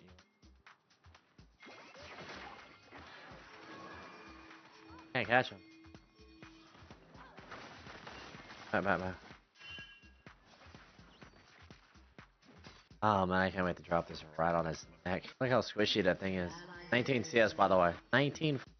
Can't catch him. Back, back, back. Oh man, I can't wait to drop this right on his neck. Look how squishy that thing is. 19 CS, by the way. 19 fucking